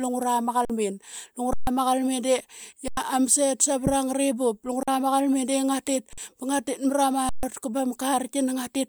lungura ma qalmin. Lungura ma qalmin de ama set savra ngari bup, lungura ma qalmin de ngatit ba ngatit mra ma rotka ba ma karkina ngatit